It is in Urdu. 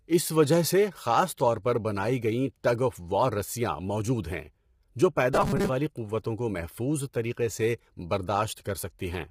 اس وجہ سے، خاص طور پر بنائی گئیں ٹگ آف وار رسیاں موجود ہیں جو پیدا ہونے والی قوتوں کو محفوظ طریقے سے برداشت کر سکتی ہیں۔